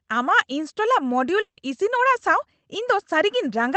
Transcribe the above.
ᱟᱢᱟᱜ ᱤᱱᱥᱴᱚᱞᱟᱜ ᱢᱚᱰᱤᱭᱩᱞᱟᱨ ᱤᱥᱤᱱ ᱚᱲᱟᱜ ᱥᱟᱶ ᱤᱧ ᱫᱚ ᱥᱟᱹᱨᱤᱜᱮᱧ ᱨᱟᱸᱜᱟᱣ